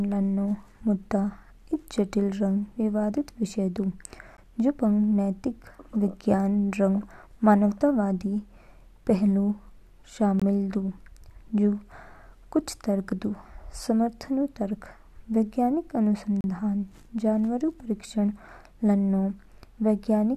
लानो मुद्दा इद जटिल रंग विवादित विषय दू। जू पंग नैतिक, वैज्ञानिक रंग मानवतावादी पहलू शामिल दू। जू कुछ तर्क दू। समर्थनऊ तर्क। वैज्ञानिक अनुसंधान जानवरऊ परीक्षण लानो। वैज्ञानिकऊ